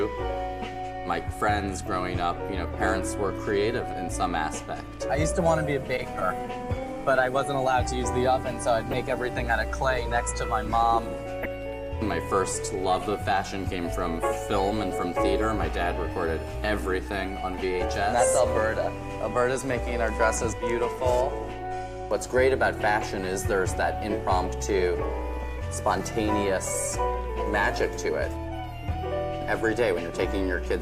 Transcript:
My friends growing up, you know, parents were creative in some aspect. I used to want to be a baker, but I wasn't allowed to use the oven, so I'd make everything out of clay next to my mom. My first love of fashion came from film and from theater. My dad recorded everything on VHS. And that's Alberta. Alberta's making our dresses beautiful. What's great about fashion is there's that impromptu, spontaneous magic to it. Every day when you're taking your kids